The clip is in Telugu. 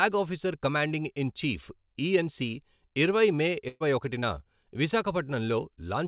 flag officer commanding in chief, ENC ఇరవై మే ఇరవై ఒకటిన విశాఖపట్నంలో